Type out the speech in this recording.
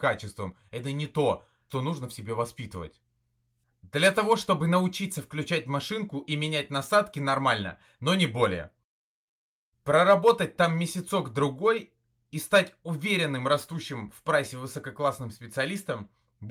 качеством – это не то, что нужно в себе воспитывать. Для того, чтобы научиться включать машинку и менять насадки нормально, но не более. Проработать там месяцок-другой и стать уверенным растущим в прайсе высококлассным специалистом –